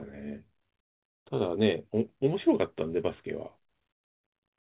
ね。ただね、お、面白かったんで、バスケは。